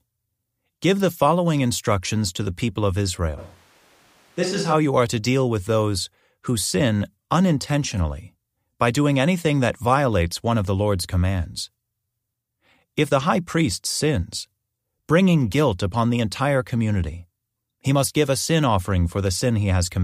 Give the following instructions to the people of Israel. This is how you are to deal with those who sin unintentionally by doing anything that violates one of the Lord's commands. If the high priest sins, bringing guilt upon the entire community, he must give a sin offering for the sin he has